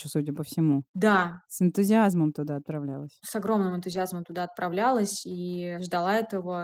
судя по всему. Да. С энтузиазмом туда отправлялась. С огромным энтузиазмом туда отправлялась и ждала этого.